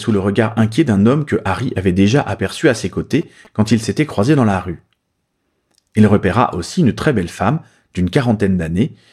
sous le regard inquiet d'un homme que Harry avait déjà aperçu à ses côtés quand il s'était croisé dans la rue. Il repéra aussi une très belle femme, d'une quarantaine d'années,